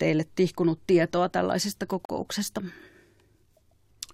teille tihkunut tietoa tällaisesta kokouksesta?